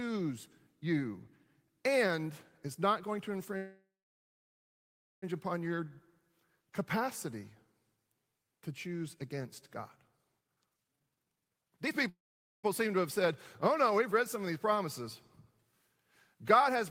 pursues you, and is not going to infringe upon your capacity to choose against God. These people seem to have said, oh no, we've read some of these promises. God has